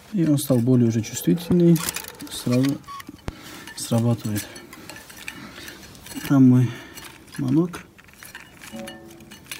и он стал более уже чувствительный, сразу срабатывает. Там мой манок,